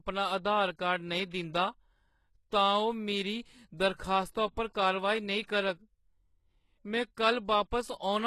अपना आधार कार्ड नेईं दिंदा, तां ओह् मेरी दरखास्ता उप्पर कारवाई नेईं करग। में कल्ल बापस औना